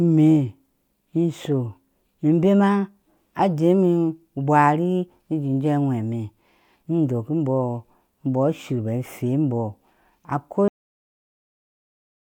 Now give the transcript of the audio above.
ime ishu inbeme ajeme i bweri ni inji je a ŋwe ama ni dak imbɔo imjɔɔ ashor infe imbɔɔ, akwa